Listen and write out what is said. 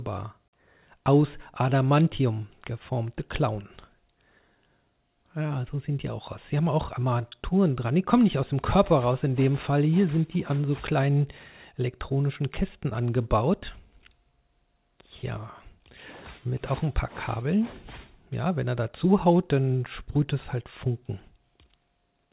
Aus Adamantium geformte Clown. Ja, so sind die auch aus. Sie haben auch Armaturen dran. Die kommen nicht aus dem Körper raus in dem Fall. Hier sind die an so kleinen elektronischen Kästen angebaut. Ja, mit auch ein paar Kabeln. Ja, wenn er dazu haut, dann sprüht es halt Funken.